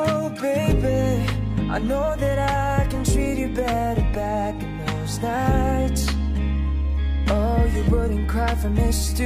Oh baby, I know that I can treat you better back in those nights Oh, you wouldn't cry for me,